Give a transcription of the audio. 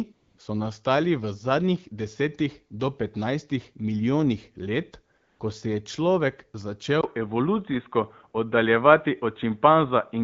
so nastali v zadnjih desetih do petnajstih milijonih let, ko se je človek začel evolucijsko oddaljevati od šimpanza